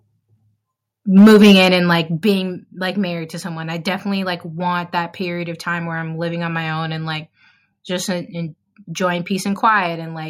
moving in and like being like married to someone. I definitely like want that period of time where I'm living on my own and like just enjoying peace and quiet and like